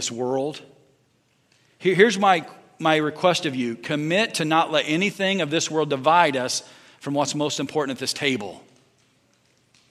this world? Here, here's my, my request of you commit to not let anything of this world divide us from what's most important at this table